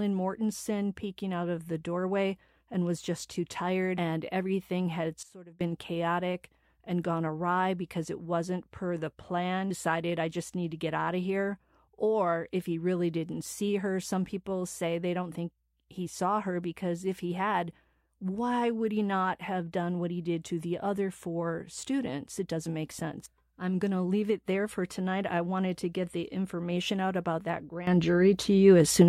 Mortensen peeking out of the doorway and was just too tired and everything had sort of been chaotic and gone awry because it wasn't per the plan, decided I just need to get out of here or if he really didn't see her. Some people say they don't think he saw her because if he had, why would he not have done what he did to the other four students? It doesn't make sense. I'm going to leave it there for tonight. I wanted to get the information out about that grand jury to you as soon